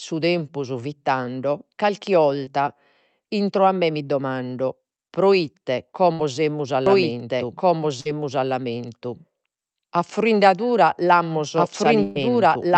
su tempus fit tando, carchi 'olta intro 'e me mi domando proite como semus a lamentu. A amus s'alimentu